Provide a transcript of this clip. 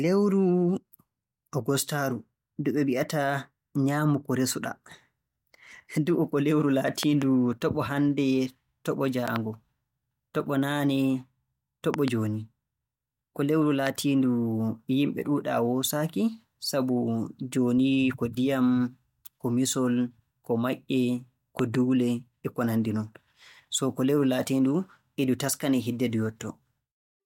Lewru Ogustaaru ndu ɓe mbi'ata 'nyaamu-ko-resu-ɗaa'. Ndu'u ko lewru laatiindu toɓo hannde, toɓo jaango, toɓo naane, toɓo jooni. Ko lewru laatiindu yimɓe ɗuuɗaa woosaaki, sabu jooni ko ndiyam, ko misol, maƴƴe, ko duule e ko nanndi non. So ko lewru laatiindu e ndu taskanee hiddee ndu yottoo.